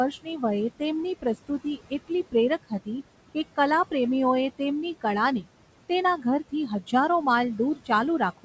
વર્ષની વયે તેમની પ્રસ્તુતિ એટલી પ્રેરક હતી કે કલા પ્રેમીઓએ તેમની કળાને તેના ઘરથી હજારો માઇલ દૂર ચાલુ